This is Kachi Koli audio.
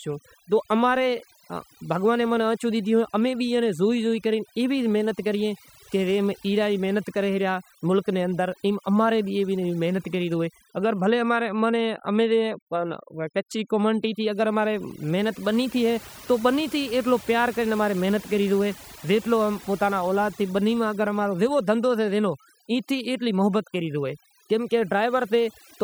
آشوں، بھگوان اماں نیں آشیں ڈنیں ایں تو امیں زوئے زوئے محنت کراں۔ ملک نے اندر اماں رے ایوی بھی محنت کراں۔ اگر اماں ری کچھی کمیونٹی نی محنت بنی تے آہے تو بنی تے ایتلو پیار کرے محنت کری زوئے۔ ایتلو پوتاں ناں اولاد تھے جیتلی بھی محنت کرے زوئے اگر ڈرائیور سے